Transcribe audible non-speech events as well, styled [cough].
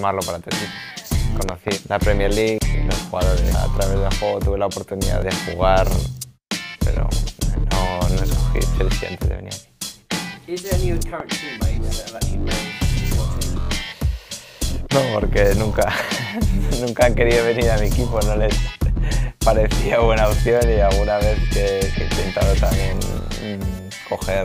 firmarlo para ti. Conocí la Premier League y los jugadores. A través del juego tuve la oportunidad de jugar, pero no, no escogí Chelsea antes de venir No, porque nunca, [laughs] nunca han querido venir a mi equipo, no les, parecía buena opción y alguna vez que, he intentado también mm, coger